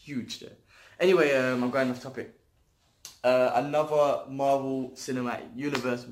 huge there. Anyway, um, I'm going off topic. Uh, another Marvel Cinematic Universe